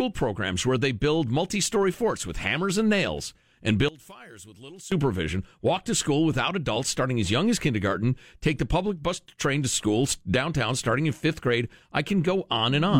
programs where they build multi story forts with hammers and nails and build fires with little supervision, walk to school without adults starting as young as kindergarten, take the public bus train to school downtown starting in fifth grade. I can go on and on.